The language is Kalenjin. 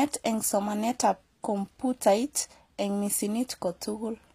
eng somanetab komputait eng misinit kotugul